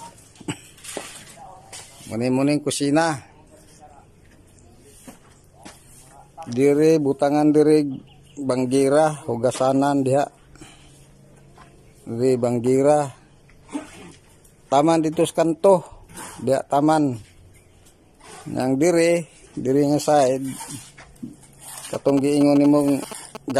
Muning-muning kusina. Diri butangan diri banggira hugasanan dia. Diri banggira. Taman dituskan tuh dia taman yang diri dirinya saya katong giingon imong gas